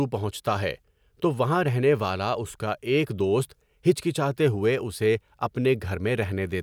پہنچتا ہے، تو وہاں رہنے والا اس کا ایک دوست ہچکچاتے ہوئے اسے اپنے گھر میں رہنے